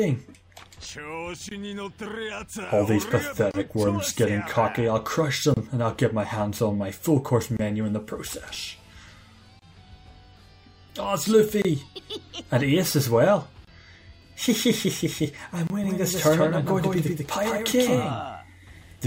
All these pathetic worms getting cocky. I'll crush them and I'll get my hands on my full course menu in the process. Oh, it's Luffy! And Ace as well. I'm winning this tournament and I'm going to be the Pirate King. Ah.